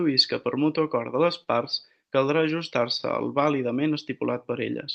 produïsca per mutu acord de les parts, caldrà ajustar-se al vàlidament estipulat per elles.